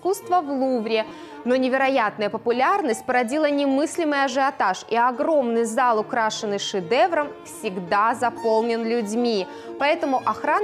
искусства в Лувре. Но невероятная популярность породила немыслимый ажиотаж, и огромный зал, украшенный шедевром, всегда заполнен людьми. Поэтому охрана